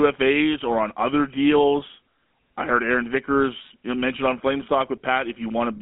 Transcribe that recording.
UFAs or on other deals. I heard Aaron Vickers mentioned on Flames Talk with Pat if you want to